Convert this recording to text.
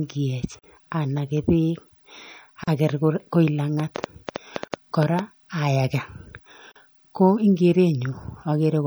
inkiyech anake peek aker kor kait langat koraa ayakaa ko en kerenyun okere